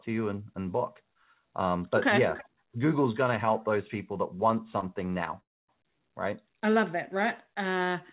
to you and, and book. Um, but okay. yeah, Google's going to help those people that want something now, right? I love that, right? Uh,